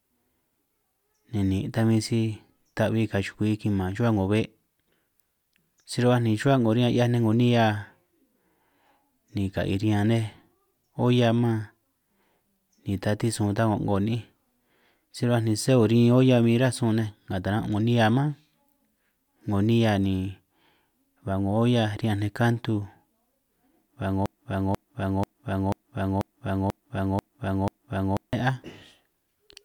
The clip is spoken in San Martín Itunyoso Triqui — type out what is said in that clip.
nini' tan bin si ta'bi ka chukwi kiman chuhua 'ngo be', si rruba ni rruhua 'ngo riñan 'hiaj nej nihia ni ka'i riñan nej olla man, ni ta tisun ta ko'ngo nij, si rruba ni se orin olla bin rasun nej nga taran' 'ngo nihia mánj, 'ngo nihia ni ba 'ngo olla ri'ñanj nej kantu, ba 'ngo ne' áj.